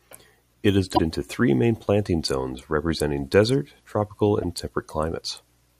It is into three main planting zones representing desert, tropical and temperate climates.